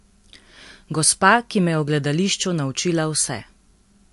Gospa, ki me je o gledališču naučila vse.